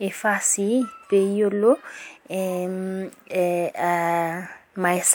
eifaa sii peeyiolo, maesabu